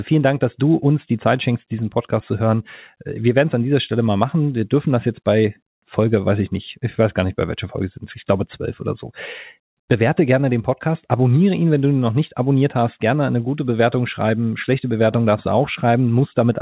vielen Dank, dass du uns die Zeit schenkst, diesen Podcast zu hören. Äh, wir werden es an dieser Stelle mal machen. Wir dürfen das jetzt bei Folge, weiß ich nicht, ich weiß gar nicht, bei welcher Folge es sind. Ich glaube zwölf oder so. Bewerte gerne den Podcast, abonniere ihn, wenn du ihn noch nicht abonniert hast. Gerne eine gute Bewertung schreiben. Schlechte Bewertung darfst du auch schreiben, musst damit